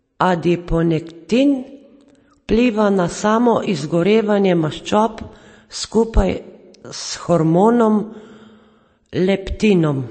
adiponektin vpliva na samo izgorevanje maščob skupaj s hormonom leptinom.